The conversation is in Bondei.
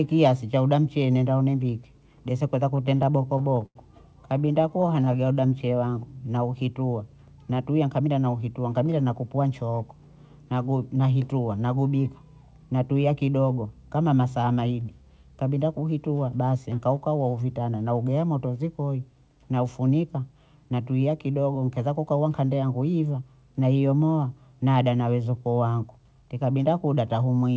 kiasi cha huda mcheye nendao nimbike desa kutenda bokoboko, kabinda kuha nagawa huda mcheye wangu nauhitua natuyia nikabinda nauhitua nikabinda kupuwa nchooko nagu nahitua nagubika atuyia kidogo kama masaa mahitu, kabinda kuhitua basi nkauka huo huvitana naugea moto zikoi, naufunika natulia kidogo nkaeza kukauwa nkande yangu iva naihomoa nada na wezukuu wangu tikabinda kuda tahumwiza